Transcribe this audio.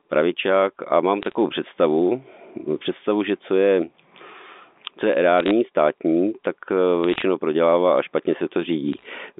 pravičák a mám takovou představu, představu, že co je co je erární, státní, tak většinou prodělává a špatně se to řídí.